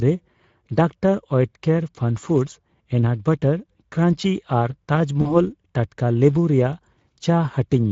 doctor Oetker FunFoods ᱚᱤᱱᱟᱴ ᱵᱟᱨᱟᱴ ᱠᱨᱟᱧᱡᱤ ᱟᱨ ᱛᱟᱡ ᱢᱟᱦᱟᱞ ᱴᱟᱴᱠᱟ ᱞᱮᱵᱩ ᱨᱮᱭᱟᱜ ᱪᱟ ᱦᱟᱹᱴᱤᱧ